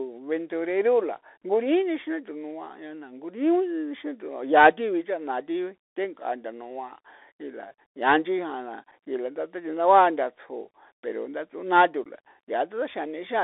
thu ventureru la nguri ninxun thunua na'i na nguri ninxun thunua yaa thi bicha'na thi theng'a thunua ila yaa inchin ja'ana yaa tatendabaa ntha tsjo pero ndats'una thu la yaa thundaxan nixan